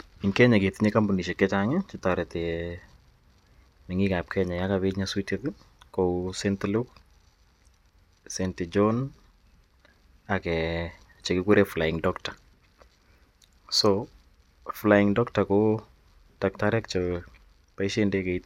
En Kenya ketinye kambunishek chechang chetareti mengik ab Kenya yangabit nyasutiet Kou st Luke, st john AK chekikuren flying Doctors ako flying Doctors ko daktariek Chu kobaishen indegeit